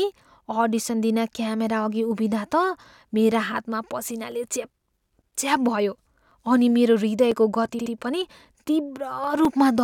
audition दिन camera अघि उभिँदा त मेरा हातमा पसिनाले च्यापच्याप भयो अनि मेरो हृदयको गति पनि तीव्र रूपमा